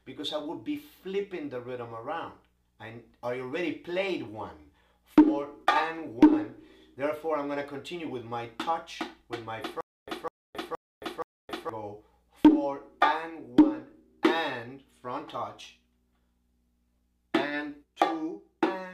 because I would be flipping the rhythm around. And I already played one, four and one. Therefore, I'm gonna continue with my touch, with my front go four and one and front touch and two and